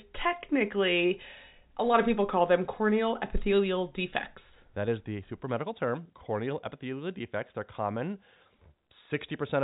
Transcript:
technically, a lot of people call them corneal epithelial defects. That is the super medical term, corneal epithelial defects. They're common. 60%